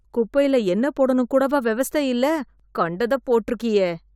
குப்பைல என்ன போடணும் கூடவா வெவஸ்த இல்ல. கண்டத போட்ருக்கியே.